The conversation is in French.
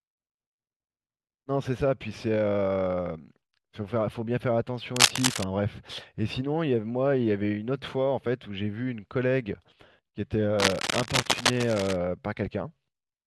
Non, c'est ça. Puis c'est, euh, faut faire, faut bien faire attention aussi. Enfin bref. Et sinon, il y avait, moi, il y avait une autre fois en fait où j'ai vu une collègue qui était euh, importunée euh, par quelqu'un.